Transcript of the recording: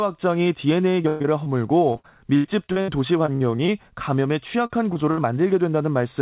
확장이 DNA 경계를 허물고 밀집된 도시 환경이 감염에 취약한 구조를 만들게 된다는 말씀